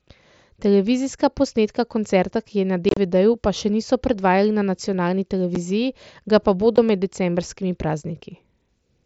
Televizijskega posnetka koncerta, ki je na devedeju, pa še niso predvajali na nacionalni televiziji, ga pa bodo med decembrskimi prazniki.